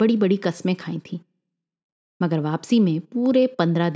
बड़ी बड़ी कस्में खाई थी मगर वापसी में पूरे पंद्रह